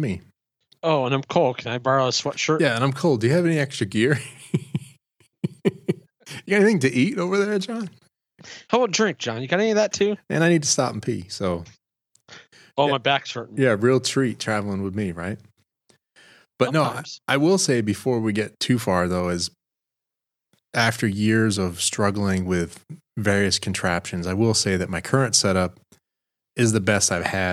me. Oh, and I'm cold. Can I borrow a sweatshirt? Yeah, and I'm cold. Do you have any extra gear? you got anything to eat over there, John? How about drink, John? You got any of that too? And I need to stop and pee. So, oh, yeah. my back's hurting. Yeah, real treat traveling with me, right? But Sometimes. no, I, I will say before we get too far though, is after years of struggling with various contraptions, I will say that my current setup is the best I've had